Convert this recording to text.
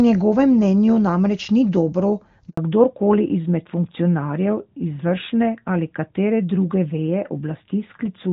njegovem mnenju namreč ni dobro, da kdor koli izmed funkcionarjev izvršne ali katere druge veje oblasti sklicuje